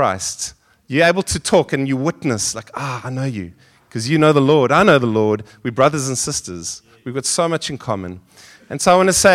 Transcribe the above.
Christ. You're able to talk and you witness, like, ah, I know you, because you know the Lord. I know the Lord. We're brothers and sisters. We've got so much in common. And so I want to say,